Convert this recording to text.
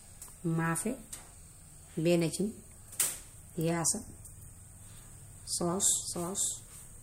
maafe, leena cin, yaasa, soos.